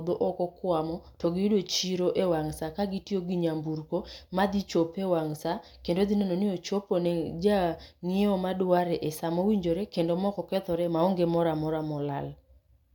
ok okwamo, to giyudo chiro e wang' sa, ka gitiyo gi nyamburko, ma dhi chope e wang' sa, kendo dhi nenoni ochopo ne janyiewo madware e sa mowinjore, kendo ma ok okethore, maonge moro amora molal.